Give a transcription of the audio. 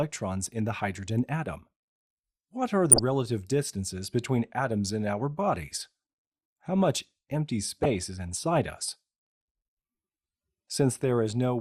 electrons in the hydrogen atom? What are the relative distances between atoms in our bodies? How much empty space is inside us? Since there is no